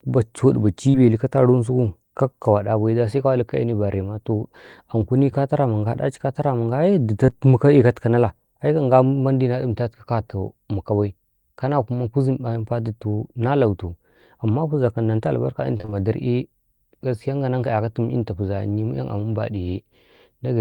bacoɗi baciɗelu katarin suku kakka waɗa bai dase ka walikaw ka ene barema toh ankuni ka tara mna ngwa ɗachi ka tarama ngwaye diko mukaw ekawtikaw na laa ai ka ngwa mandi na ɗintakaw kataw mukaw bai kana kuma kuzum ƃamfa ditoh na lauto amma fizaukam nantaw albarka cinta ma darkye jire ngwanankaw kyakatin amu cinta ma darƙyeye mu 'yam amun baɗuye Ndage